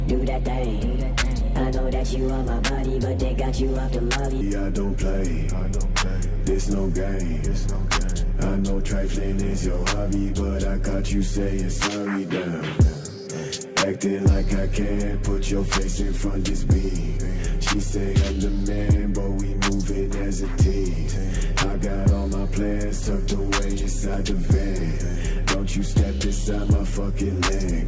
Do that thing. Do that I know that you are my body, but they got you off the molly. I don't play. I don't play. This no game. This no game. I know trifling is your hobby, but I caught you saying sorry down. Acting like I can't put your face in front of this beam She say I'm the man, but we moving as a team I got all my plans tucked away inside the van you step inside my fucking land